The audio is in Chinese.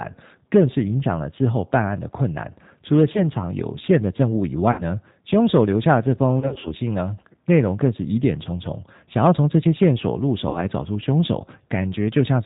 染，更是影响了之后办案的困难。除了现场有限的证物以外呢，凶手留下的这封勒索信呢，内容更是疑点重重。想要从这些线索入手来找出凶手，感觉就像